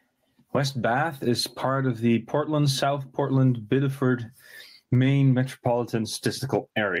West Bath is part of the Portland-South Portland-Biddeford, Maine metropolitan statistical